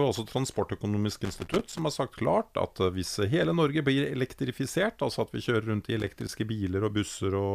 også Transportøkonomisk institutt, som har sagt klart at eh, hvis hele Norge blir elektrifisert, altså at vi kjører rundt i elektriske biler og busser og